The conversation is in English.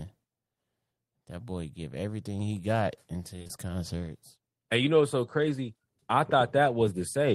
That boy give everything he got into his concerts. And you know what's so crazy? I thought that was the save.